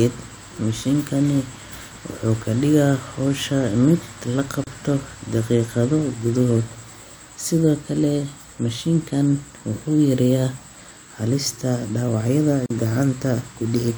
mishiinkani wuxuu ka dhigaa hawsha mid la qabto daqiiqado gudahood. Sidoo kale, mashiinkan wuxuu yaryaa halista dhawacyada gacanta ku dhiici